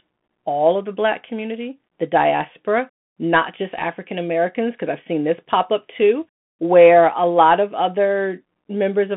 all of the Black community, the diaspora, not just African Americans, because I've seen this pop up too, where a lot of other members of